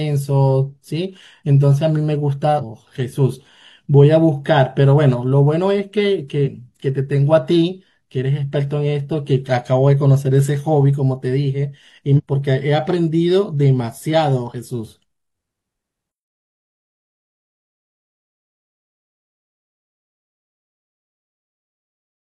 suspenso, ¿sí? Entonces a mí me gusta, esos, Jesús. Voy a buscar, pero bueno, lo bueno es que, que, que te tengo a ti, que eres experto en esto, que acabo de conocer ese hobby, como te dije, y porque he aprendido demasiado, Jesús.